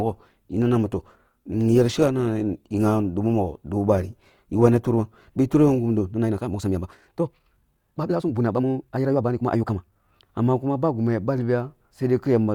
na ni nah meh toh bo kyambam gi ni nah mah ayer cika? Na nah mah toh yir dubu mogho dubu bari yiri wawuna turban bi liheyam na na ba toh, mbongsambi yamba. Toh, ba bilasum bunna bamu ah yera ywa bani kuma ka yuh kamba, amma kuma bah gima balbiya sede ki yamba